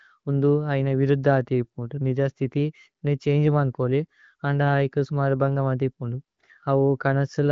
ഉന്ദു ഐന വിരുദ്ധ। അതിപുന്ദു നിജസ് സ്തിഥി നേ ഛന്ഗേ മന്പുനി അന്ദ। ഐകു സ്മര ബന്ഗമ് അതിപുന്ദു